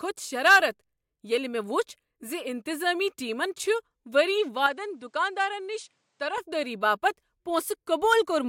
كھوٚت شرارت ییٚلہ مےٚ وُچھ ز انتظامی ٹیمن چھ ؤری وادن دکاندارن نِش طرفدٲری باپتھ پونٛسہٕ قبوٗل کوٚرمت۔